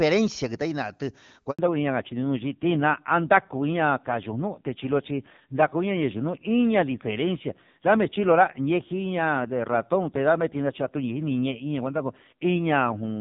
diferente inxe nei ñaté cuenta uin nakacherui yiti, iná añkuu iña'a kayuu nuu chilochi ndakuya chino ian diferencia ndame chilonra iheji kiña nde ratón tenda mi chatedo kuhí inechi kuentako iña jun